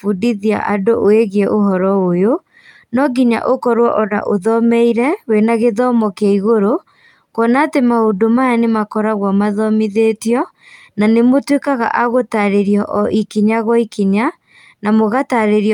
gũbundithia andũ ũhoro ũyũ, no nginya ona ũkorwo ũthomeire, wĩna gĩthomo kĩa igũrũ, kuona atĩ maũndũ maya nĩ makoragwo mathomithĩtio na nĩ mũtuĩkaga a gũtarĩrio ikinya gwa ikinya na mũgatarĩrio